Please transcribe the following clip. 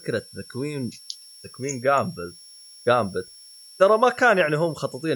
فكره ذا كوين ذا كوين جامبل جامبت ترى ما كان يعني هم مخططين